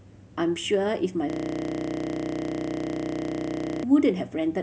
I'm sure if my wouldn't have rented